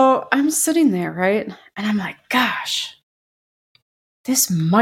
so i'm sitting there right and i'm like gosh this might